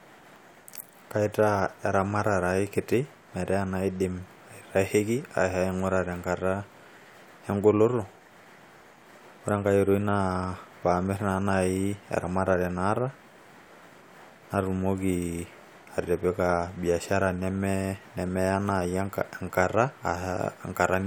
kaitaa eramatare ai kiti metaa enaidim aitasheki. ashu aing'ura te nkata egoloto, ore enkae oitoi naa pee amir naa naaji eramatare naata, natumoki atipiki biashara, nemeya naaji enkata